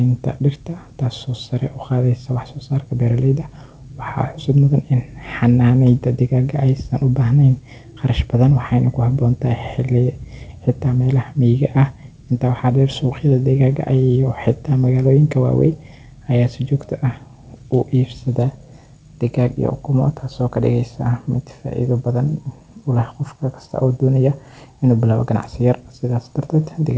bacarinta dhirta kor u qaado, taasoo kor u qaado wax soo sarka beeraleyda. waxa xusid mudan in xanaaneynta digaaga u baahnayn qarash badan, waxayna ku habboon tahay xilli walba—xitaa meelaha miyiga waa lagu xanaanin karaa, xitaa magaalooyinka waaweyn ayaa iibsado ukumo, taasoo ka dhigeyso digaaga mid faa’iido badan.